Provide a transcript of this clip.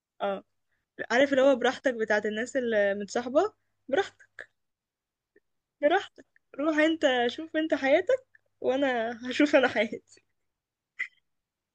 اه عارف اللي هو براحتك بتاعت الناس اللي متصاحبة براحتك براحتك روح انت شوف انت حياتك وانا هشوف انا حياتي